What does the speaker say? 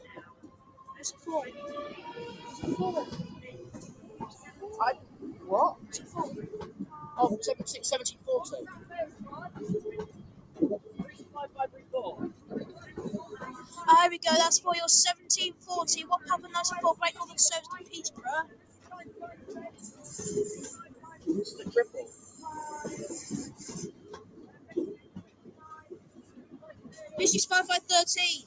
It's four. four. I, what? It's four. Oh, 76, 1740. There we go, that's for your 1740, 1 pound 94 Great Northern Service to Peterborough dripping. This is 5513.